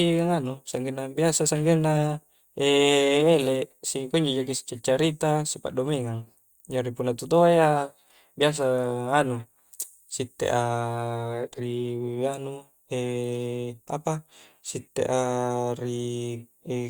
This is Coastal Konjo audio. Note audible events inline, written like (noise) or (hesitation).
i angnganu, biasa sanggenna (hesitation) elek, si kunjo jki sica'carita, sipakdomengang, jari punna tu toa ia biasa anu sitte a ri anu (hesitation) apa sitte a ri